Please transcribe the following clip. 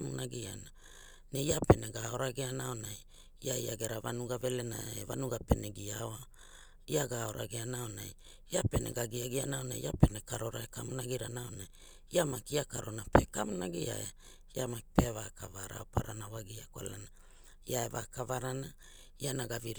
kamonagi ana ne ia pene ga ao rage ana auonai ia ia gia gera vanuga velena e vanuga peve gia aua ia ga ao rageana aunai ia pene ga giagia ne aunai ia pene karora e kamonagirana aonai ia maki ia karona pe kamonagia e ia maki pe vakavara raoparana wagia kwalana ia pe eua kavarana iana ga